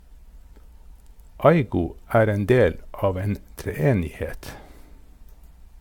Aygo er en del av en treenighet.